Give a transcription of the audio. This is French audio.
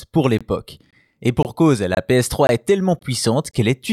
pour l'époque. Et pour cause, la PS3 est tellement puissante qu'elle est